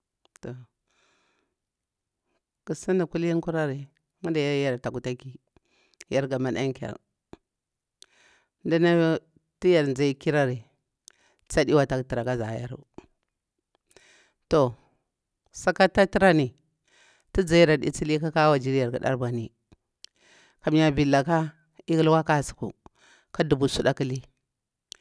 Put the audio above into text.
Toh gah sinda kulin kurari madan ƙyar mdanatu yar zhai akirari tsaɗiwa tsak tura kaza yaru to saka tu ta turani tu zayaru adi tsili ƙakawa jini yarƙa dar bwani kamya vir laka e lukwa kasuku ka dubu suda aƙali